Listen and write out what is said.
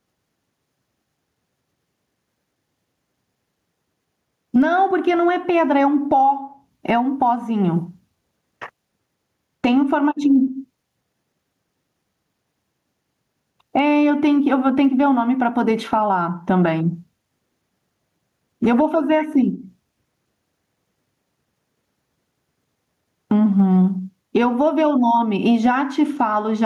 Não, porque não é pedra, é um pó. É um pozinho. Tem um formatinho. É, eu tenho que, eu vou ter que ver o nome para poder te falar também. Eu vou fazer assim. Uhum. Eu vou ver o nome e já te falo